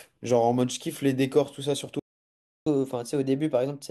genre en mode je kiffe les décors, tout ça, surtout, euh, enfin, tu sais, au début, par exemple, tu sais,